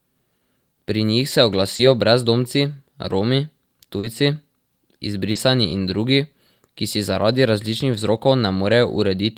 Pri njih se oglasijo brezdomci, Romi, tujci, izbrisani in drugi, ki si zaradi različnih vzrokov ne morejo urediti